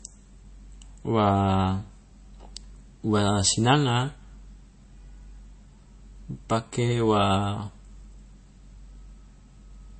wa wa sinanga pake wa